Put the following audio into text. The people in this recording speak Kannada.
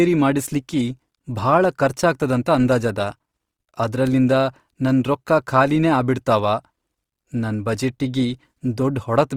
ಮಾಡಸ್ಲಿಕ್ಕಿ ಭಾಳ ಖರ್ಚಾಗ್ತದಂತ ಅಂದಾಜದ, ಅದ್ರಲಿಂದ ನನ್ ರೊಕ್ಕಾ ಖಾಲಿನೇ ಆಬಿಡ್ತಾವ. ನನ್ ಬಜೆಟ್ಟಿಗಿ ದೊಡ್ ಹೊಡತ್